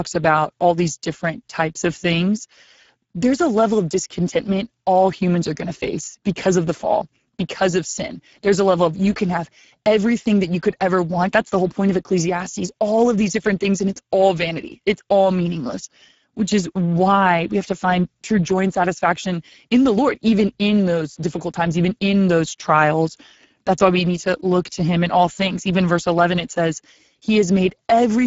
about all these different types of things, there's a level of discontentment all humans are going to face because of the fall, because of sin. There's a level of you can have everything that you could ever want. That's the whole point of Ecclesiastes, all of these different things, and it's all vanity, it's all meaningless. Which is why we have to find true joy and satisfaction in the Lord, even in those difficult times, even in those trials. That's why we need to look to him in all things. Even verse 11, it says, He has made everything